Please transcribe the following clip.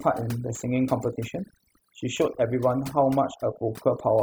part in the singing competition she show everyone how much of a vocal powerhouse